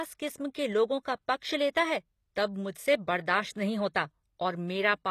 किस्म के लोगों का पक्ष लेता है तब मुझसे बर्दाश्त नहीं होता और मेरा